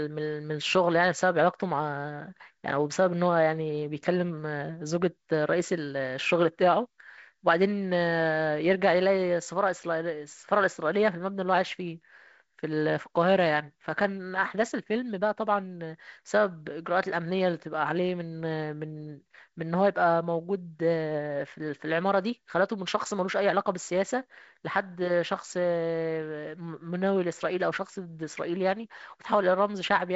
من ال- من الشغل يعني بسبب علاقته مع يعني وبسبب ان هو يعني بيكلم زوجة رئيس ال- الشغل بتاعه وبعدين آه، يرجع يلاقي السفاره الإسرائيلية السفاره الاسرائيليه في المبنى اللي هو عايش فيه في ال- في القاهرة يعني فكان أحداث الفيلم بقى طبعا بسبب الإجراءات الأمنية اللي بتبقى عليه من من من إن هو يبقى موجود آه، في ال- في العمارة دي خلته من شخص ملوش أي علاقة بالسياسة لحد شخص آه، م- مناوي لإسرائيل أو شخص ضد إسرائيل يعني وتحول إلى رمز شعبي